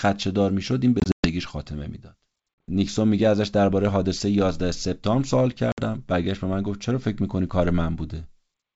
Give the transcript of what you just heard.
کسی دار میشد این به زندگیش خاتمه میداد نیکسون میگه ازش درباره حادثه 11 سپتامبر سوال کردم برگشت به من گفت چرا فکر میکنی کار من بوده